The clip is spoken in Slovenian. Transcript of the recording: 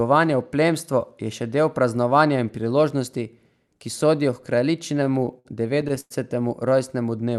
Povzdigovanje v plemstvo je še del praznovanja in priložnosti, ki sodijo h kraljičinemu devetdesetemu rojstnemu